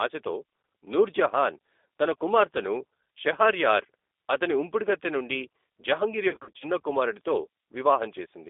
ఆశతో నూర్ జహాన్ తన కుమార్తెను షహర్యార్, అతని ఉంపుడుగత్తె నుండి జహంగీర్ యొక్క చిన్న కుమారుడుతో వివాహం చేసింది.